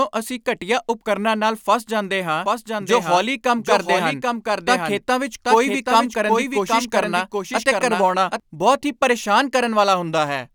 ਅਸੀਂ ਘਟੀਆ ਉਪਕਰਣਾਂ ਨਾਲ ਫਸ ਜਾਂਦੇ ਹਾਂ ਜੋ ਹੌਲੀ ਕੰਮ ਕਰਦੇ ਹਨ ਤਾਂ ਖੇਤਾਂ ਵਿੱਚ ਕੋਈ ਵੀ ਕੰਮ ਕਰਨ ਦੀ ਕੋਸ਼ਿਸ਼ ਕਰਨਾ ਅਤੇ ਕਰਵਾਉਣਾ ਬਹੁਤ ਹੀ ਪਰੇਸ਼ਾਨ ਕਰਨ ਵਾਲਾ ਹੁੰਦਾ ਹੈ।